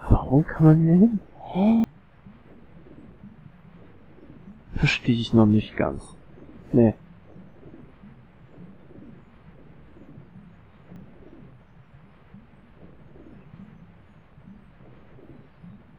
Warum kann man hier hin? Hä? Verstehe ich noch nicht ganz. Nee.